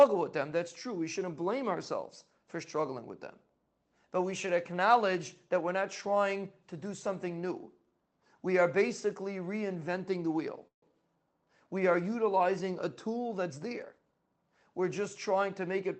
with them, that's true. We shouldn't blame ourselves for struggling with them but we should acknowledge that we're not trying to do something new. We are basically reinventing the wheel. We are utilizing a tool that's there. We're just trying to make it